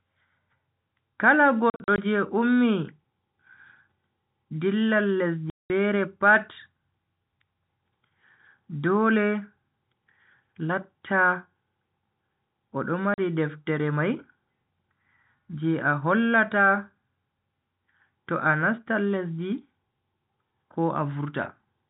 kala goddo je ummi dillan lesdi fere pat, dole latta odo mari deftere mai je a hollata to a nastan lesdi ko a vurta.